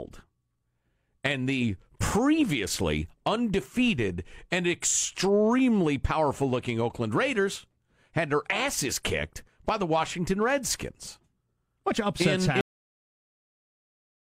And the previously undefeated and extremely powerful looking Oakland Raiders had their asses kicked by the Washington Redskins. Which upsets in, happen.